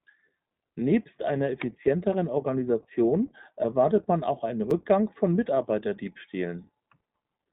Nebst einer effizienteren Organisation erwartet man auch einen Rückgang von Mitarbeiterdiebstählen.